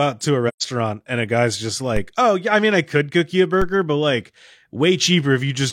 out to a restaurant and a guy's just like, "Oh, yeah, I mean, I could cook you a burger, but like, way cheaper if you just